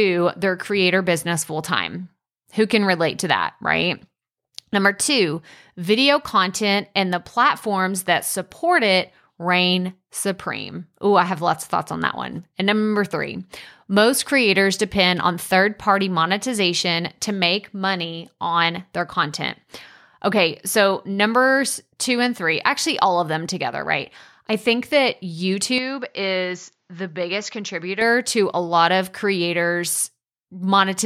their creator business full time. Who can relate to that, right? Number two, video content and the platforms that support it reign supreme. Oh, I have lots of thoughts on that one. And number three, most creators depend on third party monetization to make money on their content. Okay, so numbers two and three, actually, all of them together, right? I think that YouTube is the biggest contributor to a lot of creators' monetization